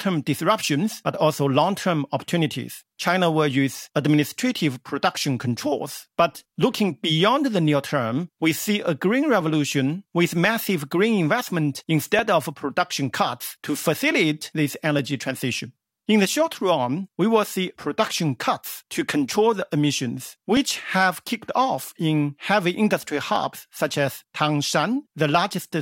term disruptions but also long term opportunities. China will use administrative production controls. But looking beyond the near term, we see a green revolution with massive green investment instead of production cuts to facilitate this energy transition. In the short run, we will see production cuts to control the emissions, which have kicked off in heavy industry hubs such as Tangshan, the largest